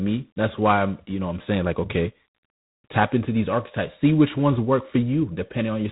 me. That's why I'm, you know, I'm saying like, okay, tap into these archetypes. See which ones work for you depending on your